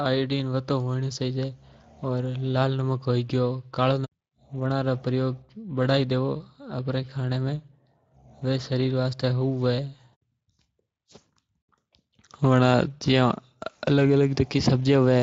लाल नमक है गियो कालो नमक है गियो वणा री मात्रा वदाई दो वे शरीर वास्ते हउ हुवे। जेस जिकी अलग-अलग सब्जिया हवे